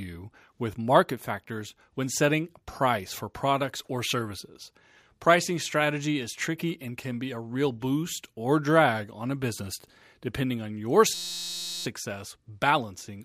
with market factors when setting price for products or services. Pricing strategy is tricky and can be a real boost or drag on a business, depending on your success, balancing